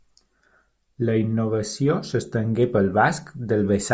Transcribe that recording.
La innovació s'estengué pel basc del vessant